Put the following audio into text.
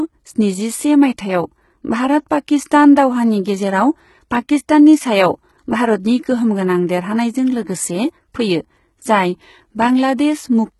स्निजिसे माइथायाव भारत पाकिस्तान दावहानि गेजेराव पाकिस्ताननि सायाव भारतनि गोहोमगोनां देरहानायजों लोगोसे फैयो, जाय बांग्लादेश मुक्ति